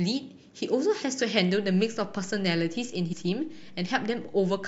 lead he also has to handle the mix of personalities in his team and help them overcome